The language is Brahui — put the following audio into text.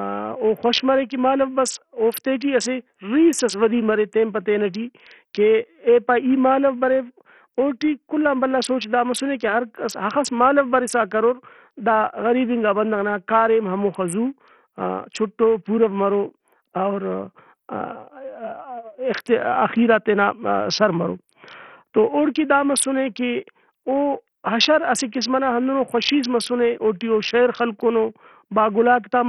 او خوش مرے کہ مالو بس اوفتے ٹی اسہ رِیس ئس ودی مرے تین پہ تین ٹی کہ اے پائے ای مالو بریو اوٹی کُل آن بھلا سوچ دا مسُنے کہ ہرکس ہخس مالو برسا کرور دا غریبنگا بندغ نا کاریم ہموخہ زو چُٹو پُورو مرو اور اخیرا تینا سر مرو۔ تو اوڑکہ دا مسُنے کہ او اشر اسہ قسم ئنا ہندنو خوشیس مسُنے اوٹی او شیئر خلکُنو باگلاک تا